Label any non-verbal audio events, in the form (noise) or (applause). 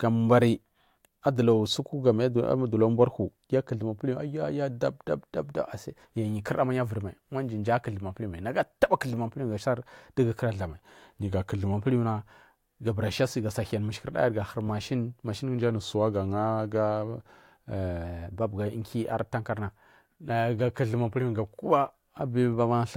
aɗu lagu suku mji akuthu aya aya yu kurdama yu avir mai mɗu a tabari kuthu manpillvu dugu kurathai mai manpilwuna gabura sha ashile gasa hian mishi kurdayar mashin dunda anu swaga nayaga kuthu manpihou ga winakur (hesitation) abubaga